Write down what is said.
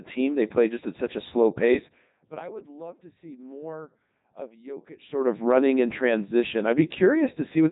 team. They play just at such a slow pace, but I would love to see more of Jokic sort of running in transition. I'd be curious to see what